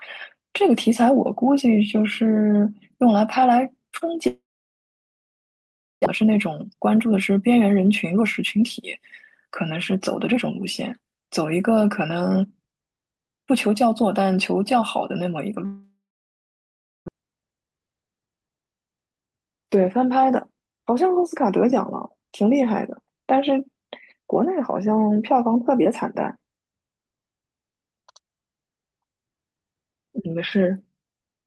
这个题材我估计就是用来拍来冲奖的是那种关注的是边缘人群、弱势群体，可能是走的这种路线，走一个可能不求叫座，但求叫好的那么一个对，翻拍的，好像奥斯卡得奖了，挺厉害的。但是国内好像票房特别惨淡，嗯，是